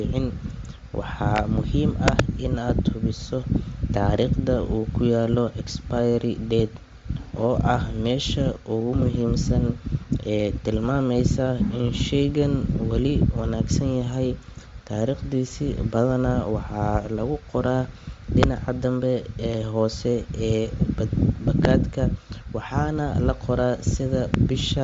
dhicin, waxaa muhiim ah inaad hubiso taariikhda uu ku yaallo expiry date oo ah meesha ugu muhiimsan ee tilmaamaysa in sheygu wali wanaagsan yahay. Taariikhdaasi badanaa waxaa lagu qoraa dhinaca danbe ama hoose ee baakadka, waxaana la qoraa sida bisha,